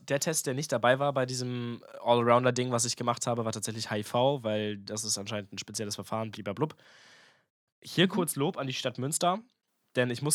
der Test, der nicht dabei war bei diesem Allrounder-Ding, was ich gemacht habe, war tatsächlich HIV, weil das ist anscheinend ein spezielles Verfahren, blub. Hier mhm. kurz Lob an die Stadt Münster, denn ich musste